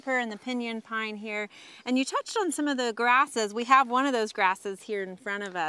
and the pinyon pine here. And you touched on some of the grasses. We have one of those grasses here in front of